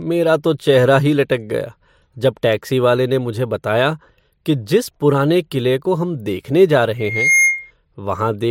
मेरा तो चेहरा ही लटक गया जब टैक्सी वाले ने मुझे बताया कि जिस पुराने किले को हम देखने जा रहे हैं वहाँ